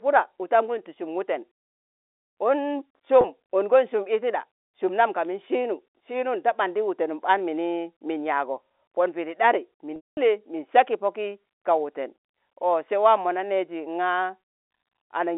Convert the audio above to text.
puda, otamgun ti sum wuten, on sum, ongon sum itiɗa, sum nam ka min sịinu sịinon ta ɓandi wutenum ɓaan mini min yago, pon pidi ɗari, min ille, min sa̱k ki poki kawuten o̱ se wam mona neeji nga anangimu